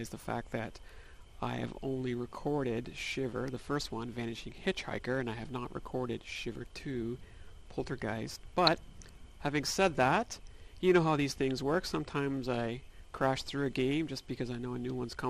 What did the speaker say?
the fact that I have only recorded Shiver, the first one, Vanishing Hitchhiker, and I have not recorded Shiver 2, Poltergeist. But, having said that, you know how these things work. Sometimes I crash through a game just because I know a new one's coming